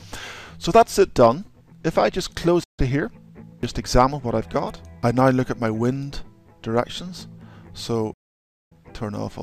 So that's it done. If I just close of here, just examine what I've got. I now look at my wind directions. So turn off